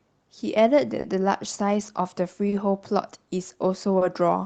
he added that the large size of the freehold plot is also a draw